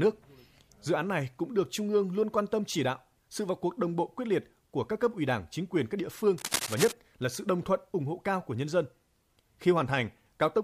nước. Dự án này cũng được Trung ương luôn quan tâm chỉ đạo, sự vào cuộc đồng bộ quyết liệt của các cấp ủy Đảng, chính quyền các địa phương và nhất là sự đồng thuận ủng hộ cao của nhân dân. Khi hoàn thành, cao tốc